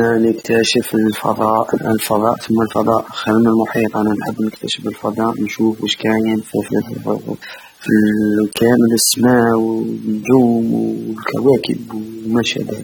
نكتشاف الفضاء الفضاء تم الفضاء خير من المحيط انا نحب نكتشف الفضاء نشوف وشكاين ف- فكامل السماء ونجوم والكواكب وماشابه